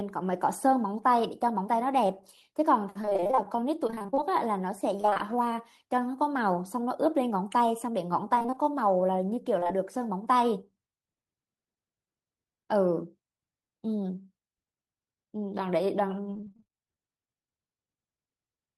mình có mới có sơn móng tay để cho móng tay nó đẹp thế còn thời đấy là con nít tụi Hàn Quốc á, là nó sẽ dạ hoa cho nó có màu xong nó ướp lên ngón tay xong để ngón tay nó có màu là như kiểu là được sơn móng tay ừ ừ, ừ. đoàn đấy đoàn